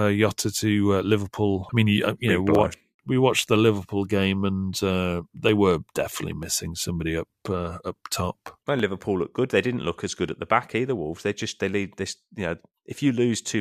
Jota to uh, Liverpool. I mean, you, uh, you know what? we watched the Liverpool game, and uh, they were definitely missing somebody up uh, up top. Well, Liverpool looked good. They didn't look as good at the back either. Wolves. They just they lead this. You know, if you lose two